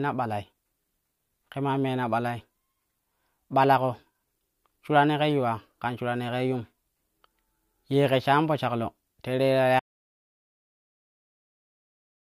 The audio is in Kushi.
mina ɓalai, ke maa meena ɓalai, ɓalaƙo shuran ye ƙe yuwa ƙan shuran ye ƙei yum ye ƙen shaan po shaklo teere ta ya